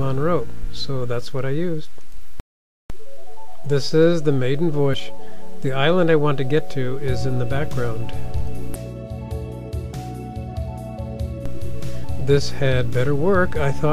rope, so that's what I used. This is the maiden voyage. The island I want to get to is in the background. This had better work, I thought.